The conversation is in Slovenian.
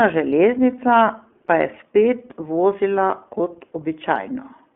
železnica pa je spet vozila kot običajno.